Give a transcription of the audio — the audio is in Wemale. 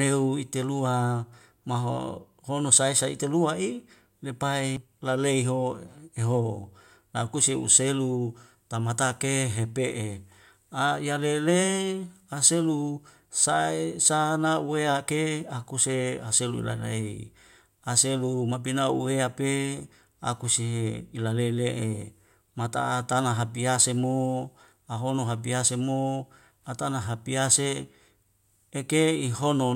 ehanehu i telua maho hono sa i sa telua i lepai laleiho leho lakuse uselu tamatake hepe'e a yalele aselu sai sa nawei hakei akuse haselu ilalai aselu ma pina uwea a pe akuse ilalele'e mata'atama hapiase semu ahono hapiase mu atana hapaise ekei ihono